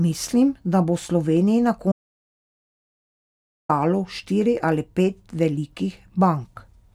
Mislim, da bo v Sloveniji na obstalo štiri ali pet velikih bank.